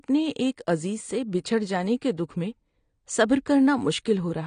اپنے ایک عزیز سے بچھڑ جانے کے دُکھ میں صبر کرنا مشکل ہو رہا